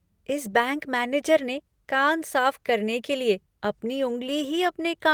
इस bank manager ने कान साफ करने के लिए अपनी उंगली ही अपने